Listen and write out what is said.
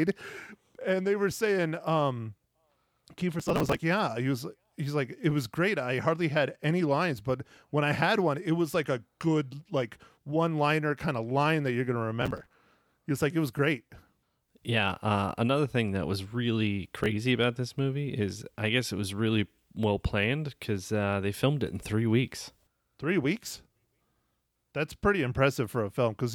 And they were saying, um, Kiefer Sutherland was like, yeah, he was, he's like, it was great. I hardly had any lines, but when I had one, it was like a good, like one liner kind of line that you're going to remember. He was like, it was great. Yeah. Uh, another thing that was really crazy about this movie is I guess it was really well planned because uh, they filmed it in three weeks. Three weeks? That's pretty impressive for a film because